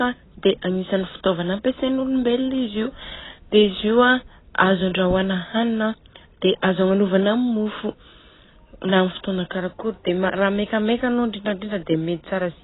a dia agnisany fitaovana ampiasain'olombelona izy io. Dia izy io a azo andrahoana hanina dia azo agnanovana mofo, na amin'ny fotoana karakory dia raha mekameka anô indrindrindra dia mety tsara si